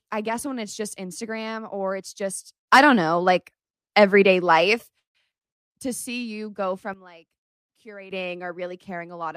I guess when it's just Instagram or it's just, I don't know, like everyday life, to see you go from like curating or really caring a lot